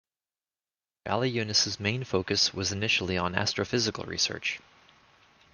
Baliunas's main focus was initially on astrophysical research.